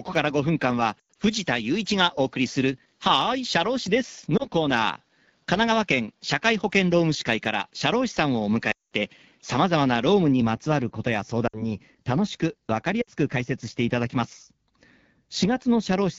こから5分間は藤田雄一がお送りする、はーい、社労士ですのコーナー。神奈川県社会保険労務士会から社労士さんをお迎て様々な労務にまつわることや相談に楽しく分かりすく解説していただきます4月の社労士